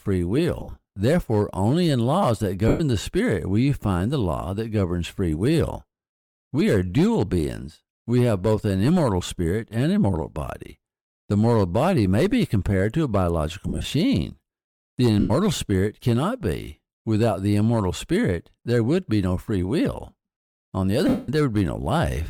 free will. Therefore, only in laws that govern the spirit will you find the law that governs free will. We are dual beings. We have both an immortal spirit and immortal body. The mortal body may be compared to a biological machine. The immortal spirit cannot be. Without the immortal spirit, there would be no free will. On the other there would be no life.